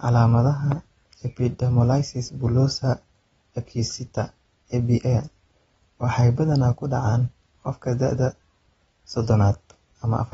Calaamadaha epidermolysis bullosa acquisita (EBA) waxay badanaa ku dhacaan qofka da'da sodhonaad ama